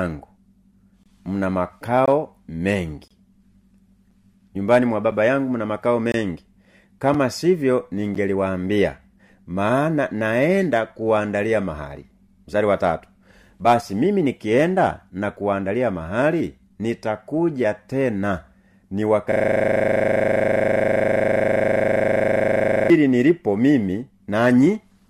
yangu mna makao mengi nyumbani mwa baba yangu mna makao mengi kama sivyo ningeliwaambia maana naenda kuwaandalia mahali mstari wa tatu basi mimi nikienda na kuwaandalia mahali nitakuja tena niwakaribishe ili nilipo mimi nanyi